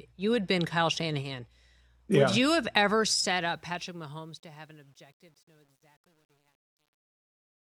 you had been Kyle Shanahan, yeah. would you have ever set up Patrick Mahomes to have an objective to know exactly what he had to do on, when he got the